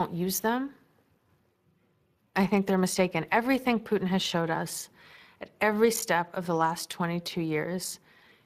use them, I think they're mistaken. Everything Putin has showed us at every step of the last 22 years